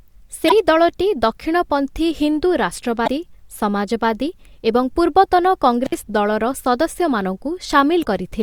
ସେଇ ଦଳଟି ଦକ୍ଷିଣପନ୍ଥୀ ହିନ୍ଦୁ ରାଷ୍ଟ୍ରବାଦୀ, ସମାଜବାଦୀ ଏବଂ ପୂର୍ବତନ କଂଗ୍ରେସ ଦଳର ସଦସ୍ୟମାନଙ୍କୁ ସାମିଲ କରିଥିଲା